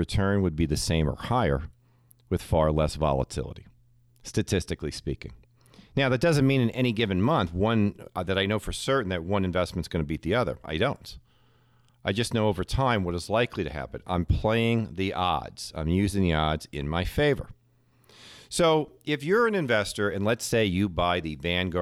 return would be the same or higher with far less volatility, statistically speaking. Now, that doesn't mean in any given month, one uh, that I know for certain that one investment's going to beat the other. I don't. I just know over time what is likely to happen. I'm playing the odds, I'm using the odds in my favor. So, if you're an investor and let's say you buy the Vanguard